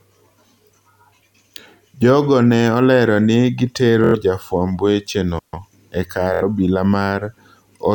Jogo ne olero ni gitero jafwamb weche no ekar obila mar